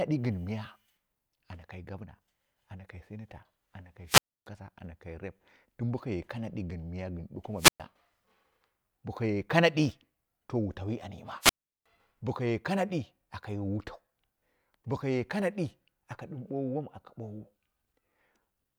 di gɨn miya, ana kai gonna, ana kai senata, ana kai kasa, ana kai rep, dɨm bokaye kaudi gɨm miya gɨn goko ma miya, bokaye kanadii to wutauyi an yima, bokaye kanadi aka yiwu wutau, bokaye kanali ala dim bowu wom aka dim bowu.